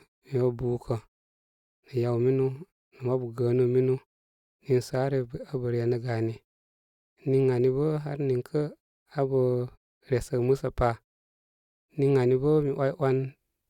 mi bə búkə nə yaw minu nə mabu gəənu minu niisə a re nəgə ani niŋ ani bə nin ani bə har niŋkə abə re səgə musə pa. Niŋ ani bə mi way wan